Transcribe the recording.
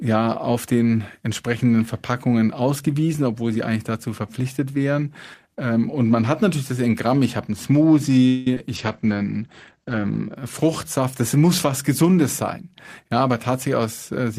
ja auf den entsprechenden Verpackungen ausgewiesen, obwohl sie eigentlich dazu verpflichtet wären. Ähm, und man hat natürlich das Engramm, ich habe einen Smoothie, ich habe einen ähm, Fruchtsaft, das muss was Gesundes sein. Ja, aber tatsächlich aus äh,